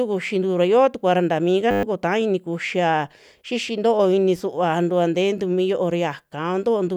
kuxintu ra yoo tukua ra ta miintu koo taa ini kuxia, xixi ntoo ini suvantua nteentu mi yoo ra yaka toontu